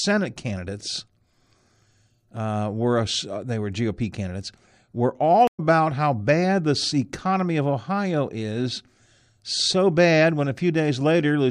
Senate candidates uh, were a, uh, they were GOP candidates were all about how bad this economy of Ohio is. So bad when a few days later,